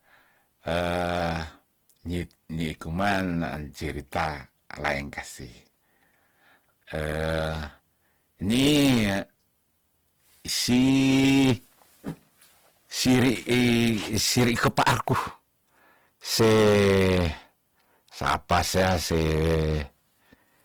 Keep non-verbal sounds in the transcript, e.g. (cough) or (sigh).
(hesitation) nyit nyi kuman ancirita alaeng kasi ni isi siri isiri kepaarku se sapa sea se-